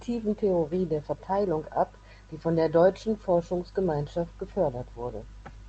normativen Theorie der Verteilung" ab, die von der Deutschen Forschungsgemeinschaft gefördert wurde.